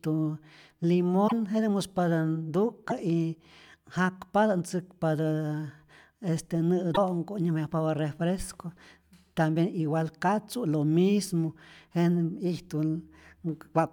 ijtu limon, jete muspatä ntukä y jakpatä ntzäkpatä nä'to'nhku nyäjmayajpapä refresco, tambien igual katzu' lo mismo, jenä ijtu n